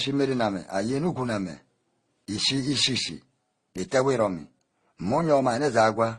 ashi ke ren ame aye ugun ame ishi-shi. wor ite wor írem-mí mmu íyewor mani je agwa